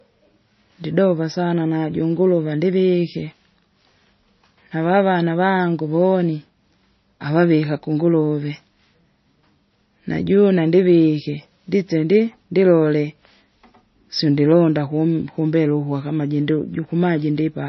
ndidova sana najunguruva ndivike, navavana vangu voni, avavika kunguluve. Najuna ndivike, ndise ndi- ndilole, syundilonda kum- kumbelo ukwa kama jindo jukuma jindipata.